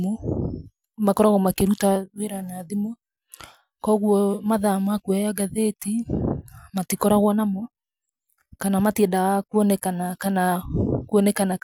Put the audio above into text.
Makoragwo makĩruta wĩra na thimũ kwoguo mathaa ma kũoya ngathĩti matikoragwo namo, kana matiendaga kũonekana kana kũonekana